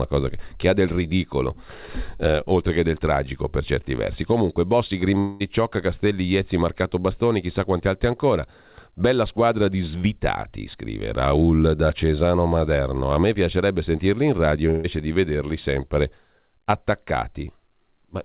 cosa che, che ha del ridicolo, eh, oltre che del tragico per certi versi. Comunque, Bossi, Grimoldi, Ciocca, Castelli, Iezzi, Marcato, Bastoni, chissà quanti altri ancora. Bella squadra di svitati, scrive Raul da Cesano Maderno. A me piacerebbe sentirli in radio invece di vederli sempre attaccati ma